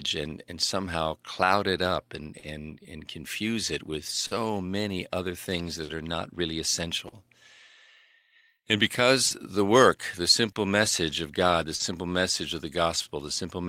and, and somehow cloud it up and, and, and confuse it with so many other things that are not really essential. And because the work, the simple message of God, the simple message of the gospel, the simple